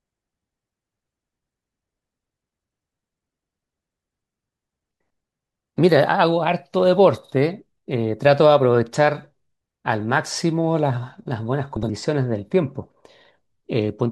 Mira, hago harto deporte, eh, trato de aprovechar al máximo las, las buenas condiciones del tiempo. Eh, ponte